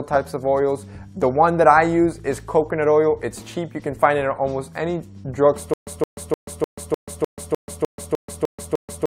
types of oils. The one that I use is coconut oil. It's cheap. You can find it at almost any drugstore natural